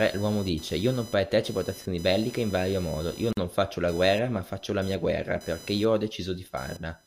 l'uomo dice: ”io non partecipo ad azioni belliche in vario modo, io non faccio la guerra ma faccio la mia guerra perché io ho deciso di farla”.